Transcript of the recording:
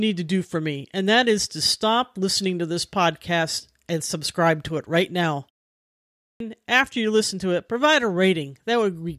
need to do for me, and that is to stop listening to this podcast and subscribe to it right now. then, after you listen to it, provide a rating. That would be